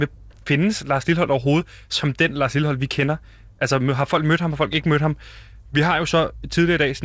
ved, findes Lars Lillehold overhovedet som den Lars Lillehold, vi kender? Altså har folk mødt ham, har folk ikke mødt ham? vi har jo så tidligere i dag